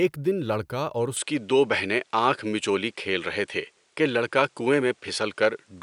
ایک دن لڑکا اور اس کی دو بہنیں آنکھ مچولی کھیل رہے تھے کہ لڑکا کنویں میں پھسل کر